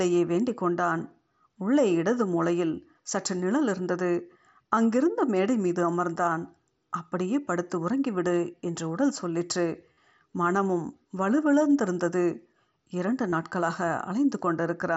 வேண்டிக் கொண்டான் உள்ளே இடது மூலையில் சற்று நிழல் இருந்தது அங்கிருந்த மேடை மீது அமர்ந்தான் அப்படியே படுத்து உறங்கிவிடு என்று உடல் சொல்லிற்று மனமும் வலுவிழந்திருந்தது இரண்டு நாட்களாக அலைந்து கொண்டிருக்கிறான்